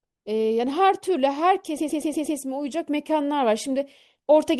Ee, yani her türlü her kesime uyacak mekanlar var. Şimdi orta